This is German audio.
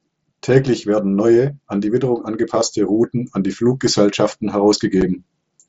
Täglich werden neue, an die Witterung angepasste Routen an die Fluggesellschaften herausgegeben.